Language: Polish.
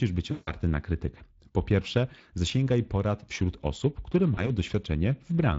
być otwarty na krytykę. Po pierwsze, zasięgaj porad wśród osób, które mają doświadczenie w branży.